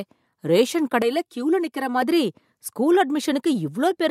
ration கடையில் க்யூல நிக்கிற மாதிரி ஸ்கூல் அட்மிஷனுக்கு இவ்ளோ